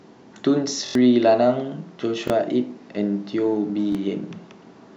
Tun Sri Lanang Joshua Ip and Teo Bee Yen